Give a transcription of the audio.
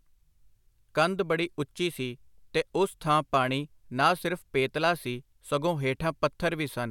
ਕੰਧ ਬੜੀ ਉੱਚੀ ਸੀ ਤੇ ਉਸ ਥਾਂ ਪਾਣੀ ਨਾ ਸਿਰਫ ਪੇਤਲਾ ਸੀ, ਸਗੋਂ ਹੇਠਾਂ ਪੱਥਰ ਵੀ ਸਨ.